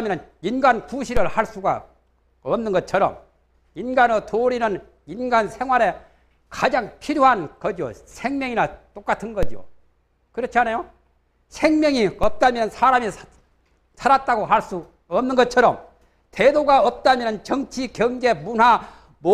인간 구실을 할 수가 없는 것처럼 인간의 도리는 인간 생활에 가장 필요한 거죠. 생명이나 똑같은 거죠. 그렇지 않아요? 생명이 없다면 사람이 사, 살았다고 할 수 없는 것처럼 태도가 없다면 정치, 경제, 문화